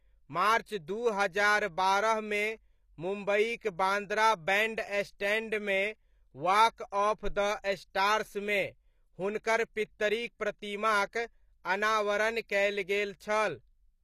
मार्च दू हजार बारहमे मे मुम्बइक बान्द्रा बैण्डस्टैण्डमे वॉक ऑफ द स्टार्समे हुनकर पित्तरिक प्रतिमाक अनावरण कयल गेल छल।